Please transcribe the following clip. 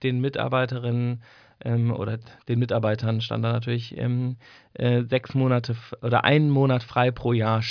den Mitarbeiterinnen ähm, oder den Mitarbeitern stand da natürlich ähm, äh, sechs Monate oder einen Monat frei pro Jahr